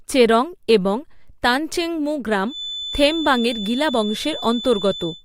চেরোং এবং তাংচেনমু গ্রাম থেমবাং এর গিলা বংশের অন্তর্গত।